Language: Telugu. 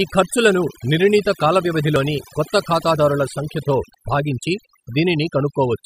ఈ ఖర్చులను నిర్ణీత కాలవ్యవధిలోని కొత్త ఖాతాదారుల సంఖ్యతో భాగించి దీనిని కనుక్కోవచ్చు.